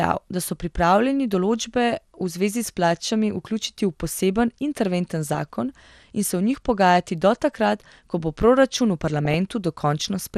dejal, da so pripravljeni določbe v zvezi s plačami vključiti v poseben, interventen zakon in se o njih pogajati do takrat, ko bo proračun v parlamentu dokončno